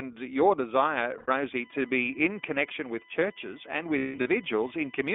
and your desire, Rosie, to be in connection with churches and with individuals in